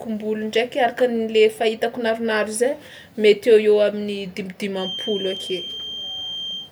lokom-bolo ndraiky araka an'le efa hitako naronaro zay mety eo ho eo amin'ny dimidimampolo ake.